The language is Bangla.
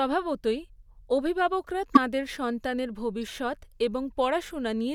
স্বভাবতঃই অভিভাবকরা তাঁদের সন্তানের ভবিষ্যৎ এবং পড়াশুনা নিয়ে